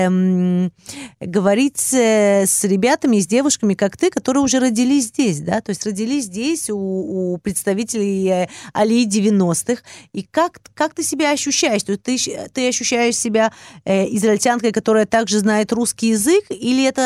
эм, э, говорить с ребятами и с девушками, как ты, которые уже родились здесь, да, то есть родились здесь у, у представителей э, Алии 90-х, и как, как ты себя ощущаешь, ощущаешь? То есть ты, ты ощущаешь себя э, израильтянкой, которая также знает русский язык, или это